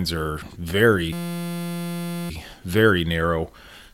are very, very narrow.